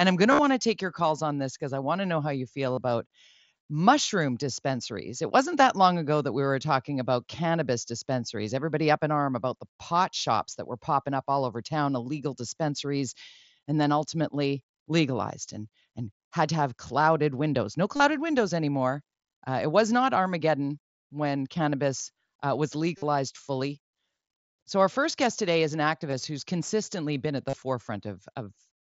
And I'm going to want to take your calls on this because I want to know how you feel about mushroom dispensaries. It wasn't that long ago that we were talking about cannabis dispensaries. Everybody up in arm about the pot shops that were popping up all over town, illegal dispensaries, and then ultimately legalized and and had to have clouded windows. No clouded windows anymore. Uh, it was not Armageddon when cannabis uh, was legalized fully. So, our first guest today is an activist who's consistently been at the forefront of, of